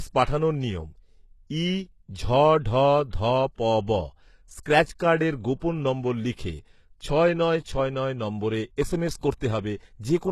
পাঠানোর নিয়ম, ই ঝঢধপব স্ক্র্যাচ কার্ডের গোপন নম্বর লিখে ছয় নয় ছয় নয় নম্বরে এসএমএস করতে হবে যেকোনো